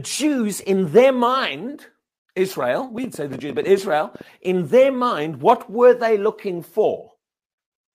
Jews in their mind, Israel, we'd say the Jew, but Israel, in their mind, what were they looking for